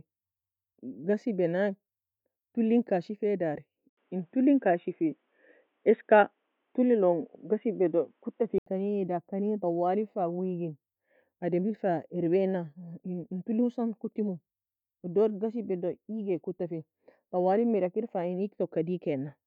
ghasibe nan toulin kashifae dari, in tulin kashifi, eska tulilon ghasibe dou kutafikani dakani, twali fa weagi, ademri fa erbeana in tuli hosan kotimo odor ghasibeado iygae kutafi, twali fa mira kir fa in iygtoka dikena.